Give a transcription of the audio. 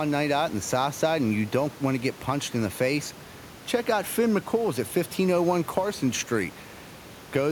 night out in the South Side and you don't want to get punched in the face, check out Finn McCool's at 1501 Carson Street. Go